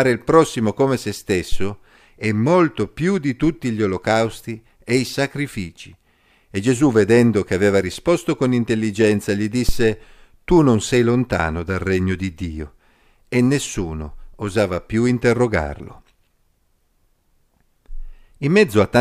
il prossimo come se stesso, è molto più di tutti gli olocausti e i sacrifici. E Gesù, vedendo che aveva risposto con intelligenza, gli disse, Tu non sei lontano dal regno di Dio. E nessuno osava più interrogarlo. In mezzo a